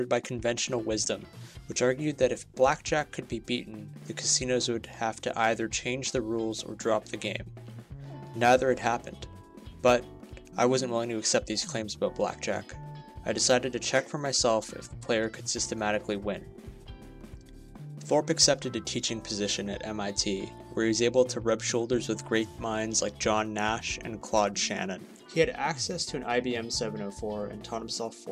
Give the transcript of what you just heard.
by conventional wisdom, which argued that if blackjack could be beaten, the casinos would have to either change the rules or drop the game. Neither had happened, but I wasn't willing to accept these claims about blackjack. I decided to check for myself if the player could systematically win. Thorp accepted a teaching position at MIT, where he was able to rub shoulders with great minds like John Nash and Claude Shannon. He had access to an IBM 704 and taught himself